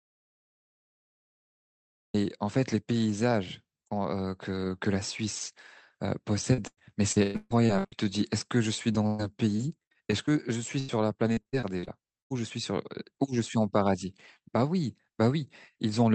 Mais en fait, les paysages qu'on- euh, que, que la Suisse euh, possède, mais c'est incroyable. Tu te dis, est-ce que je suis dans un pays? Est-ce que je suis sur la planète Terre déjà? Ou je suis sur, euh, ou je suis en paradis? Bah oui, bah oui. Ils ont le